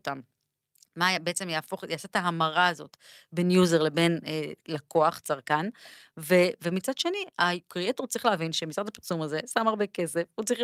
אותם. מה בעצם יהפוך, יעשה את ההמרה הזאת בין יוזר לבין אה, לקוח, צרכן. ו, ומצד שני, הקריאטור צריך להבין שמשרד הפרסום הזה שם הרבה כסף, הוא צריך